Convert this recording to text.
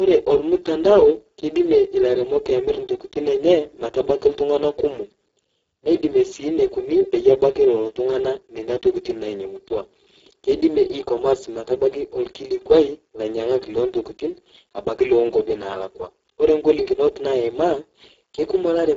Ore olmutandao keidimie ilairemok emirr intokitin enye metabaki iltung'ana kumok. Neidimie sii neikuni peyie ebaki lolo tung'ana nena tokitin nainyang'utua. Keidimie e-commerce metabaki olkilikuai ilainyang'ak loontokitin abaki loonkuopi naalakua. Ore ngolikinot naimaa kekumok laremok